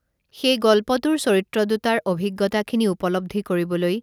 সেই গল্পটোৰ চৰিত্ৰ দুটাৰ অভিজ্ঞতাখিনি উপলব্ধি কৰিবলৈ